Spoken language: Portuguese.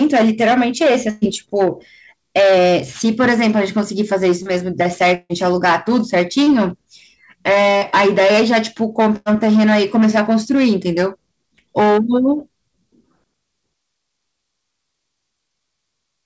é literalmente esse, assim, tipo, é, se, por exemplo, a gente conseguir fazer isso mesmo, der certo, gente alugar tudo certinho, é, a ideia é já, tipo, comprar um terreno aí e começar a construir, entendeu? Ou,